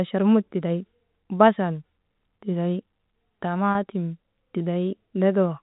charmut tiday basal tiday, tamaatim tiday, lodoo